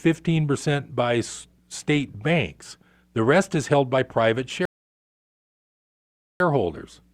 15% by s- state banks. The rest is held by private shareholders.